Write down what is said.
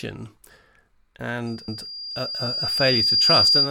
and and a, a failure to trust. And